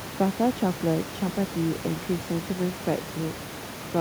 Prata Chocolate chappati and chrysanthemum fried group